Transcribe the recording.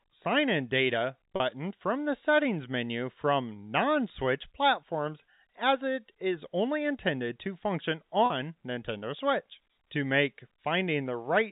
Sign In Data button from the Settings menu from non Switch platforms as it is only intended to function on Nintendo Switch. To make finding the right